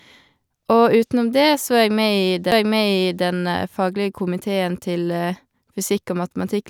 Og utenom det så er jeg med i den faglige komiteen til fysikk- og